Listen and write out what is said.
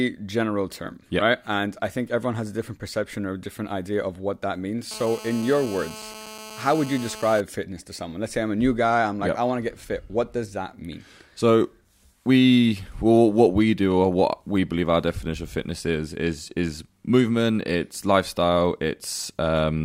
general term, right? And I think everyone has a different perception or a different idea of what that means. So, in your words, how would you describe fitness to someone? Let's say I'm a new guy. I'm like, I want to get fit. What does that mean? So, we well, what we do or what we believe our definition of fitness is is is movement. It's lifestyle. It's um,